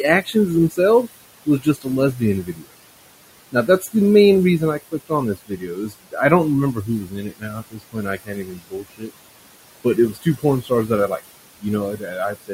actions themselves was just a lesbian video. Now that's the main reason I clicked on this video. Is I don't remember who was in it now at this point. I can't even bullshit. But it was two porn stars that I liked. You know, I, I've said